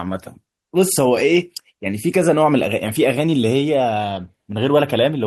عامة بص هو ايه يعني في كذا نوع من الاغاني يعني في اغاني اللي هي من غير ولا كلام اللي